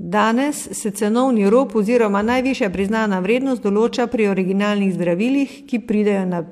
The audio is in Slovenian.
Danes se cenovni rob oziroma najvišja priznana vrednost določa pri originalnih zdravilih, ki pridejo na